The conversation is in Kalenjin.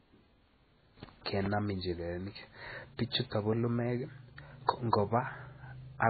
kenam njirenik bichuton ko lumeek ii ako baa